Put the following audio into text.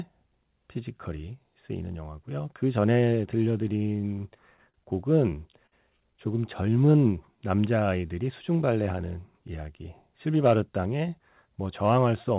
피지컬이 쓰이는 영화고요. 그 전에 들려드린 곡은 조금 젊은 남자아이들이 수중 발레하는 이야기. 실비 바르땅에뭐 저항할 수